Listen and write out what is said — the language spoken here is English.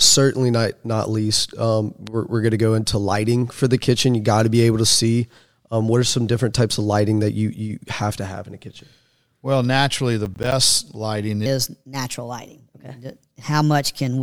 certainly not not least um we're, we're going to go into lighting for the kitchen you got to be able to see um what are some different types of lighting that you you have to have in a kitchen well naturally the best lighting is natural lighting okay how much can